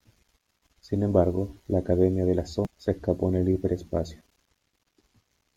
Sin embargo la Academia de la Sombras se escapó en el Hiperespacio.